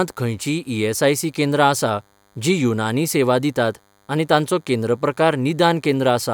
खंयचींय ईएसआयसी केंद्रां आसा जीं युनानी सेवा दितात आनी तांचो केंद्र प्रकार निदान केंद्र आसा?